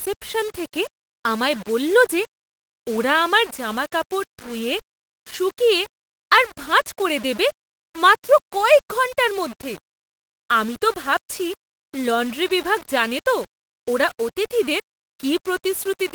Reception থেকে আমায় বলল যে ওরা আমার জামাকাপড় ধুয়ে, শুকিয়ে আর ভাঁজ করে দেবে মাত্র কয়েক ঘণ্টার মধ্যে! আমি তো ভাবছি লন্ড্রি বিভাগ জানে তো ওরা অতিথিদের কী প্রতিশ্রুতি